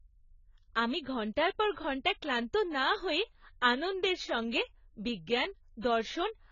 আমি ঘণ্টার পর ঘণ্টা ক্লান্ত না হয়ে আনন্দের সঙ্গে বিজ্ঞান, দর্শন